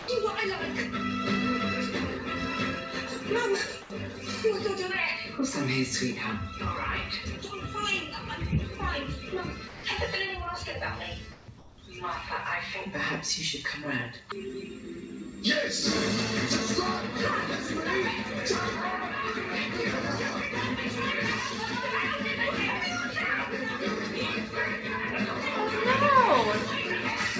perhaps you should come round. Yes! Just like,